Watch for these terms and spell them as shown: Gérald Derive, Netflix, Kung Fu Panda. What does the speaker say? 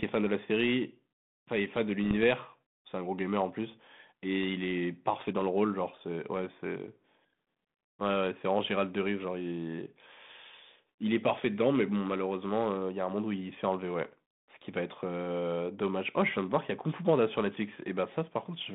est fan de la série, enfin il est fan de l'univers, c'est un gros gamer en plus et il est parfait dans le rôle, genre c'est ouais, c'est Ouais, ouais, c'est vraiment Gérald Derive, genre il... il est parfait dedans, mais bon, malheureusement, euh, il y a un monde où il se fait enlever, ouais. Ce qui va être euh, dommage. Oh, je viens de voir qu'il y a Kung Fu Panda sur Netflix. Et ben ça, par contre, je